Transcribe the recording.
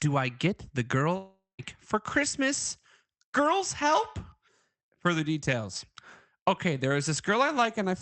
do I get the girl like for Christmas? Girls help? Further details. Okay, there is this girl I like and I